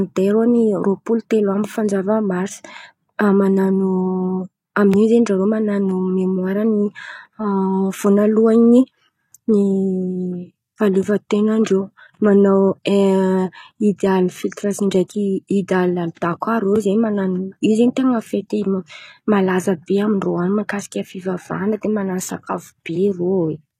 day rô ny roapolo telo amby fanjava marsa. A manan̈o amin’io zen̈y zareo manan̈o memoaran’ny vônalohan’ny fahaleovan-ten̈an-dreo. Manao e idy al vitira ndraiky idy al alda koa reo zen̈y manan̈o io zen̈y ten̈a fety m- malaza be amin-drô mahakasika fivavahana de manan̈o sakafo be rô e.